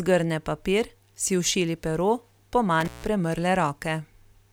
Razgrne papir, si ošili pero, pomane premrle roke.